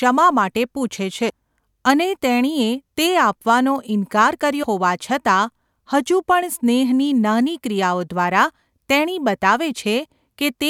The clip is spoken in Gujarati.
ક્ષમા માટે પૂછે છે અને તેણીએ તે આપવાનો ઇનકાર કર્યો હોવા છતાં, હજુ પણ સ્નેહની નાની ક્રિયાઓ દ્વારા તેણી બતાવે છે કે તે